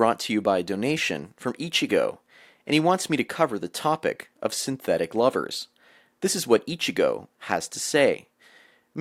brought to you by a donation from Ichigo, and he wants me to cover the topic of synthetic lovers. This is what Ichigo has to say.